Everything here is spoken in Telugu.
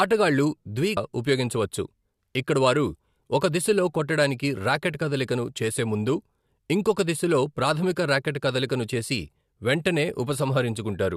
ఆటగాళ్ళు ద్వి ఉపయోగించవచ్చు, ఇక్కడ వారు ఒక దిశలో కొట్టడానికి ర్యాకెట్ కదలికను చేసే ముందు ఇంకొక దిశలో ప్రాధమిక రాకెట్ కదలికను చేసి వెంటనే ఉపసంహరించుకుంటారు.